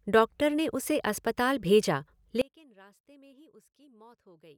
Doctor ने उसे अस्पताल भेजा, गई।